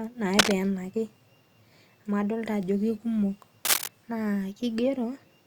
nateenaki. Amu adolta ajo kekumok, naa kigero